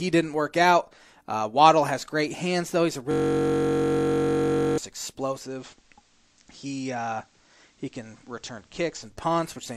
he didn't work out. Uh, Waddle has great hands, though. He's a really just explosive. He uh, he can return kicks and punts, which they